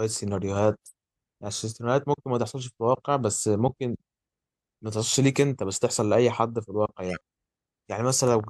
شويه سيناريوهات يعني السيناريوهات ممكن ما تحصلش في الواقع بس ممكن ما تحصلش ليك انت بس تحصل لاي حد في الواقع يعني يعني مثلا لو